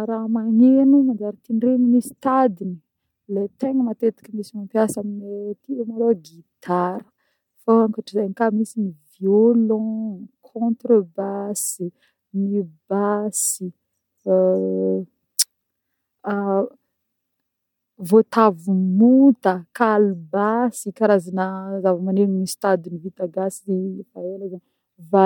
raha magneno manjary tindrena misy tadiny le tegna matetiky misy mampiasa amineh aty malôha: gitara fô ankoatran'izegny koà misy ny violon, contre basse, ny basse, vôtavo mota, kaly basse karazagna zava-magneno misy tadiny vita gasy efa ela zegny,